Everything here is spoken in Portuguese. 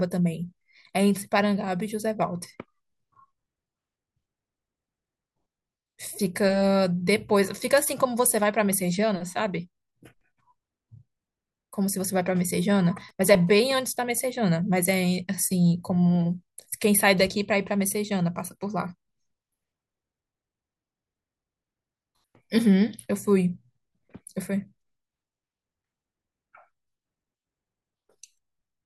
também. É entre Parangaba e José Walter. Fica depois, fica assim como você vai para Messejana, sabe? como se você vai pra Messejana, mas é bem antes da Messejana, mas é assim, como quem sai daqui pra ir pra Messejana, passa por lá. Uhum, eu fui, eu fui.